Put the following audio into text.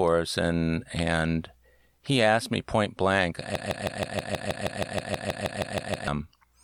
course, and and he asked me point blank at them?"